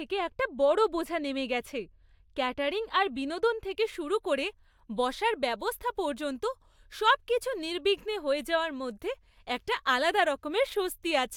থেকে একটা বড় বোঝা নেমে গেছে। ক্যাটারিং আর বিনোদন থেকে শুরু করে বসার ব্যবস্থা পর্যন্ত; সবকিছু নির্বিঘ্নে হয়ে যাওয়ার মধ্যে একটা আলাদা রকমের স্বস্তি